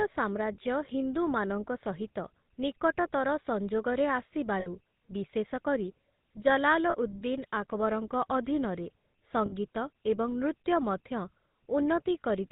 ସାମ୍ରାଜ୍ୟ ହିନ୍ଦୁମାନଙ୍କ ସହିତ ନିକଟତର ସଂଯୋଗରେ ଆସିବାରୁ, ବିଶେଷକରି ଜଲାଲ ଉଦ୍‌-ଦିନ୍‌ ଆକବରଙ୍କ ଅଧୀନରେ, ସଙ୍ଗୀତ ଏବଂ ନୃତ୍ୟ ମଧ୍ୟ ଉନ୍ନତି କରିଥିଲା